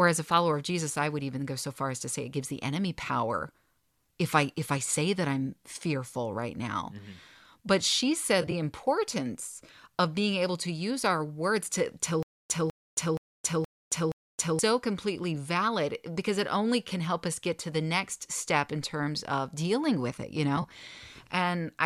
as a follower of Jesus, I would even go so far as to say it gives the enemy power if I if I say that I'm fearful right now. Mm-hmm. But she said the importance of being able to use our words to to so completely valid because it only can help us get to the next step in terms of dealing with it, you know? And